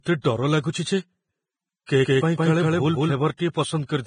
ଡର ଲାଗୁଛି ଯେ କେକ୍ ପାଇଁ କାଳେ ଭୁଲ ଫ୍ଲେଭର୍‌ଟିଏ ପସନ୍ଦ କରିଦେବି!